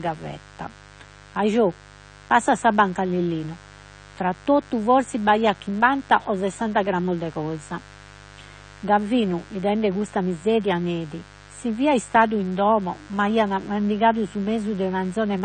gavetta. Ajò, passa a sa banca Lillinu, tra totu forsis b'aiat chimbanta o sessanta grammos de cosa. Gavinu ‘idende cudda miseria neit, si fio istadu in domo mandigadu su mesu de un'anzone